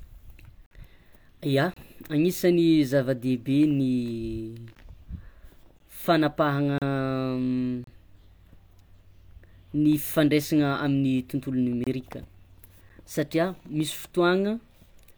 Ia agnisan'ny zavadehibe ny fagnapahana ny fifandraisana amin'ny tontolo numerika satria misy fotoagna